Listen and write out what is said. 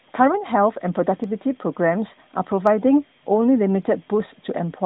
current health and productivity programmes are providing only limited boosts to